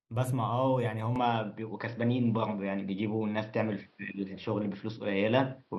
بسمع اه يعني هما بيبقوا كسبانين برضه يعني بيجيبوا الناس تعمل الشغل بفلوس قليلة